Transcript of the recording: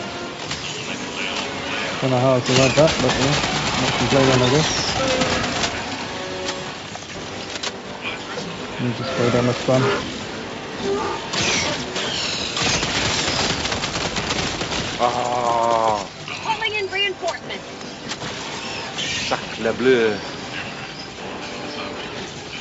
Don't know how I survived that, but yeah. Not from play then, I guess. Let me just go down the spam. Ah. Calling in reinforcements. Sac bleu.